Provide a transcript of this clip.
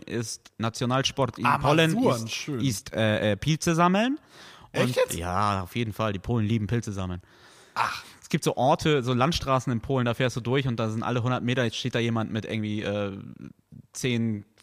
ist Nationalsport. In Polen ist, schön. ist äh, Pilze sammeln. Und Echt jetzt? Ja, auf jeden Fall. Die Polen lieben Pilze sammeln. Ach. Es gibt so Orte, so Landstraßen in Polen, da fährst du durch und da sind alle 100 Meter, jetzt steht da jemand mit irgendwie äh, 10